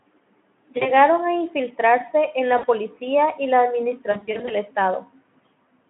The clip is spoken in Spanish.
Llegaron a infiltrarse en la policía y la administración del Estado.